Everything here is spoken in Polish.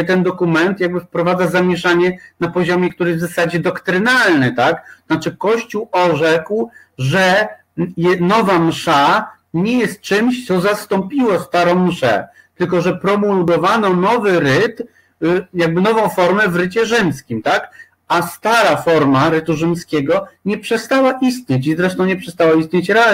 ten dokument jakby wprowadza zamieszanie na poziomie, który jest w zasadzie doktrynalny, tak? Znaczy Kościół orzekł, że nowa msza nie jest czymś, co zastąpiło starą mszę, tylko że promulgowano nowy ryt, y, jakby nową formę w rycie rzymskim, tak? A stara forma rytu rzymskiego nie przestała istnieć i zresztą nie przestała istnieć